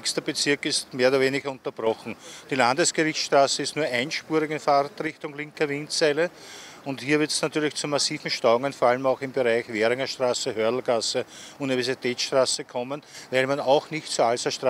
Bezirk ist mehr oder weniger unterbrochen. Die Landesgerichtsstraße ist nur einspurig in Fahrtrichtung linker Windseile. Und hier wird es natürlich zu massiven Stauungen, vor allem auch im Bereich Währinger Straße, Hörlgasse, Universitätsstraße kommen, weil man auch nicht zur Alserstraße